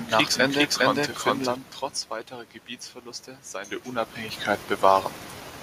Nach dem Kriegsende konnte Finnland trotz weiterer Gebietsverluste seine Unabhängigkeit bewahren.